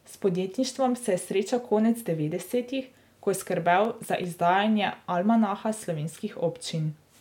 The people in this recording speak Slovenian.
S podjetništvom se je srečal konec devetdesetih, ko je skrbel za izdajanje Almanaha slovenskih občin.